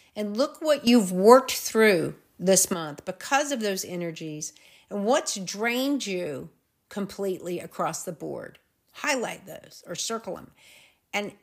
and look what you've worked through this month because of those energies and what's drained you completely across the board. Highlight those or circle them and